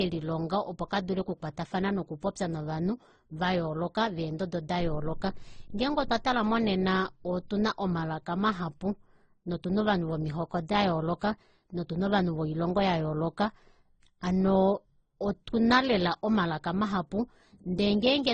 kelilonga opo kadule okukwatafana nokupopya novanhu vayooloka veendodod dayooloka ngeenge otwa tala monena otuna omalaka mahapu notuna ovanhu vomihoko dayooloka notuna ovanhu voilongo yayooloka hano otuna lela omalaka mahapu ndee ngenge